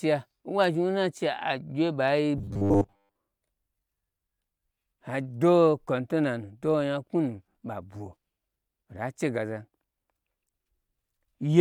zhni wuna n cheiya agyimwu bai bwo adoho contenan doho anya knwu nu ɓa bwo wota che gazam